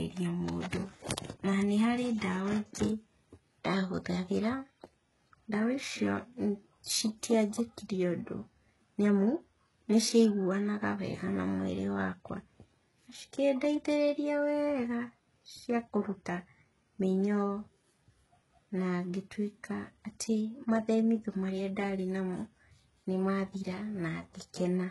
mũndũ, na nĩharĩ ndawa ingĩ ndahũthagĩra, ndawa icio citianjĩkire ũndũ nĩamu, nĩciaiguanaga wega na mwĩrĩ wakwa. cikĩndeithĩrĩria wega, ciakũruta mĩnyoo. Na ngĩtuĩka atĩ mathemithũ marĩa ndarĩ namo nĩmathira, na ngĩkena,